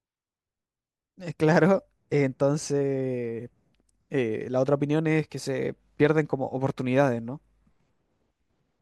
es claro, eh, entonces eh, la otra opinión es que se pierden como oportunidades, ¿no?